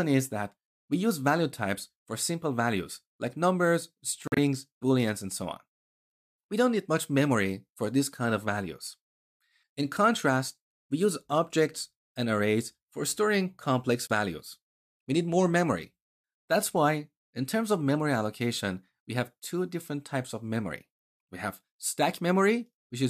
is that we use value types for simple values like numbers, strings, booleans, and so on. We don't need much memory for these kind of values. In contrast, we use objects and arrays for storing complex values. We need more memory. That's why, in terms of memory allocation, we have two different types of memory. We have stack memory, which is